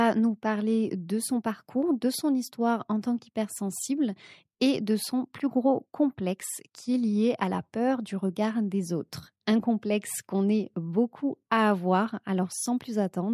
va nous parler de son parcours, de son histoire en tant qu'hypersensible et de son plus gros complexe qui est lié à la peur du regard des autres. Un complexe qu'on est beaucoup à avoir. Alors sans plus attendre,